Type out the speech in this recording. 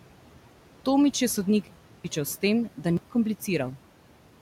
Tomič je sodnike prepričan s tem, da kompliciral ...